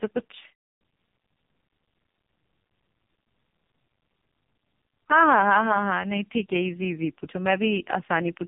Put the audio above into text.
कुछ हाँ हाँ हाँ हाँ हाँ नहीं ठीक है इजी इजी पूछो मैं भी आसानी